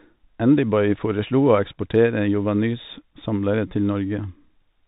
Andyboy foreslo å eksportere Yovanys samlere til Norge.